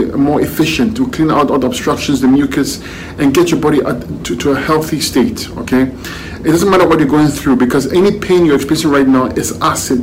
more efficient, to clean out all the obstructions, the mucus, and get your body to, to a healthy state, okay? It doesn't matter what you're going through because any pain you're experiencing right now is acids.